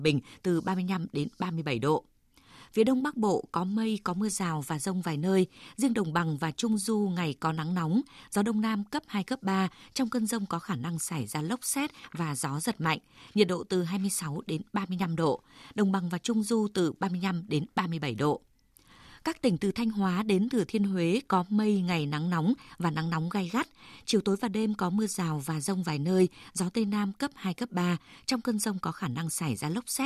Bình từ 35 đến 37 độ. Phía Đông Bắc Bộ có mây, có mưa rào và rông vài nơi. Riêng Đồng Bằng và Trung Du ngày có nắng nóng, gió Đông Nam cấp 2, cấp 3. Trong cơn rông có khả năng xảy ra lốc xét và gió giật mạnh. Nhiệt độ từ 26 đến 35 độ. Đồng Bằng và Trung Du từ 35 đến 37 độ. Các tỉnh từ Thanh Hóa đến Thừa Thiên Huế có mây ngày nắng nóng và nắng nóng gai gắt. Chiều tối và đêm có mưa rào và rông vài nơi, gió Tây Nam cấp 2, cấp 3. Trong cơn rông có khả năng xảy ra lốc xét